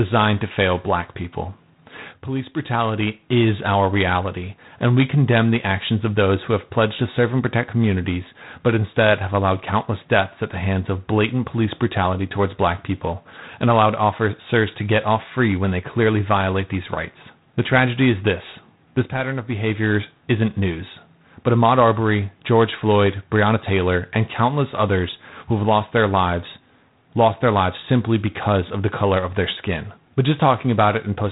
designed to fail black people. Police brutality is our reality, and we condemn the actions of those who have pledged to serve and protect communities, but instead have allowed countless deaths at the hands of blatant police brutality towards black people, and allowed officers to get off free when they clearly violate these rights. The tragedy is this this pattern of behavior isn't news but Ahmaud Arbery, George Floyd, Breonna Taylor, and countless others who have lost their lives, lost their lives simply because of the color of their skin. But just talking about it and posting